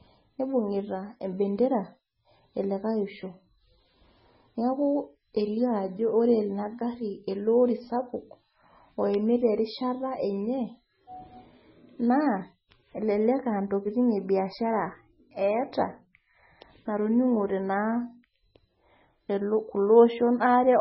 nibungita embendera elikae osho. neeku kitodolu ajo ore ele ori oimita erishata enye ,na elelek ee ntokiting ebiashara eeta natoningote naa natoningunote kulo oshon waare